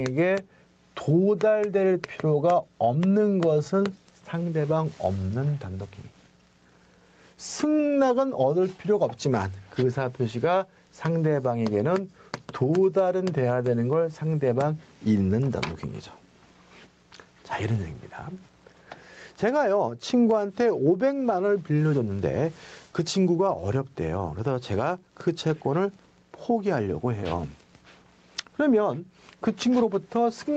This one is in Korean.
도달될 필요가 없는 것은 상대방 없는 단독기미. 승낙은 얻을 필요가 없지만 그사표시가 상대방에게는 도달은 돼야 되는 걸 상대방 있는 단독기미죠. 자 이런 얘기입니다. 제가요 친구한테 500만 을 빌려줬는데 그 친구가 어렵대요. 그래서 제가 그 채권을 포기하려고 해요. 그러면 그 친구로부터